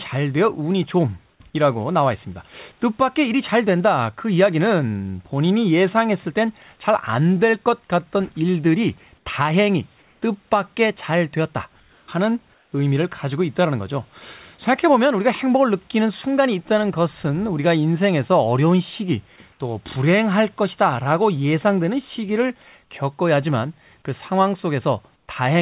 잘 되어 운이 좀 이라고 나와 있습니다. 뜻밖의 일이 잘 된다. 그 이야기는 본인이 예상했을 땐 잘 안 될 것 같던 일들이 다행히 뜻밖의 잘 되었다 하는 의미를 가지고 있다는 거죠. 생각해보면 우리가 행복을 느끼는 순간이 있다는 것은 우리가 인생에서 어려운 시기 또 불행할 것이다 라고 예상되는 시기를 겪어야지만 그 상황 속에서 다행이다.